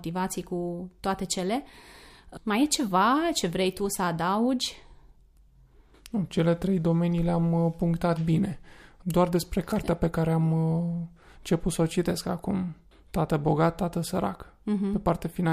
motivații, cu toate cele. Mai e ceva ce vrei tu să adaugi? cele trei domenii le-am uh, punctat bine. Doar despre cartea pe care am uh, început să o citesc acum, Tată bogat, tată sărac, uh-huh. pe parte